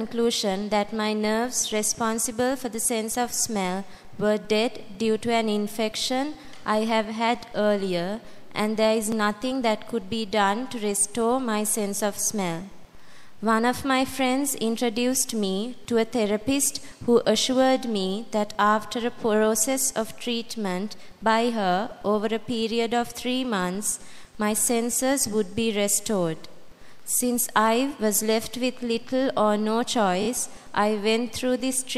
conclusion that my nerves responsible for the sense of smell were dead due to an infection I have had earlier, and there is nothing that could be done to restore my sense of smell. One of my friends introduced me to a therapist who assured me that after a process of treatment by her over a period of three months, my senses would be restored. Since I was left with little or no choice, I went through this